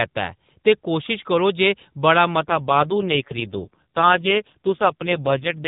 लैता ऐ, ते कोशश करो जे बड़ा मता बाद्धू नेईं खरीदो, तां जे तुस अपने बजट